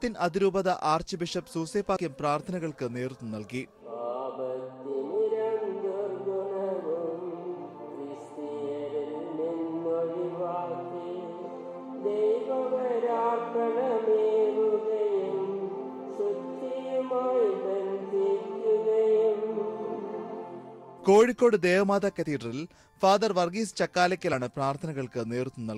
അതിരൂപത arch bishop Soosapakiam പ്രാർത്ഥനകൾക്ക് നേതൃത്വം നൽകി കോഴിക്കോട് ദേവമാതാ കത്തീഡ്രലിൽ ഫാദർ വർഗീസ് ചക്കാലയ്ക്കലാണ് പ്രാർത്ഥനകൾക്ക് നേതൃത്വം